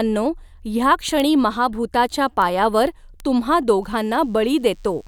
ह्याक्षणी महाभूताच्या पायावर तुम्हा दोघांना बळी देतो.